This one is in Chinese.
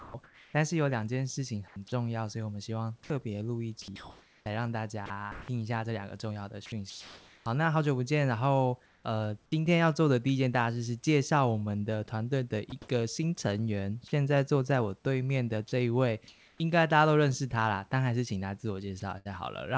但是有两件事情很重要，所以我们希望特别录一集来让大家听一下这两个重要的讯息。好，那好久不见。然后，呃，今天要做的第一件大事是介绍我们的团队的一个新成员。现在坐在我对面的这一位，应该大家都认识他啦，但还是请他自我介绍一下好了。让